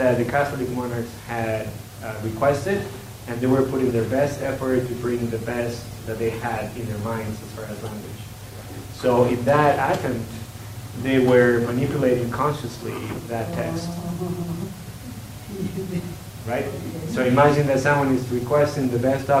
that the Catholic monarchs had uh, requested, and they were putting their best effort to bring the best that they had in their minds as far as language. So in that attempt, they were manipulating consciously that text. Right? So imagine that someone is requesting the best